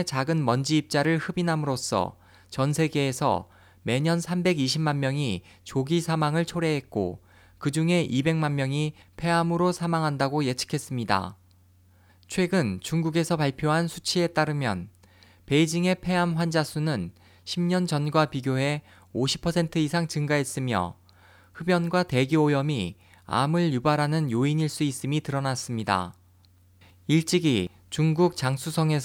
작은 먼지 입자를 흡인함으로써 전 세계에서 매년 320만 명이 조기 사망을 초래했고 그 중에 200만 명이 폐암으로 사망한다고 예측했습니다. 최근 중국에서 발표한 수치에 따르면 베이징의 폐암 환자 수는 10년 전과 비교해 50% 이상 증가했으며 흡연과 대기 오염이 암을 유발하는 요인일 수 있음이 드러났습니다. 일찍이 중국 장수성에서는